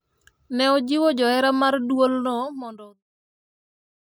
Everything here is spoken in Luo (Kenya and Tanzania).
ne ojiwo johera mar duolno modno odhi ong'any pile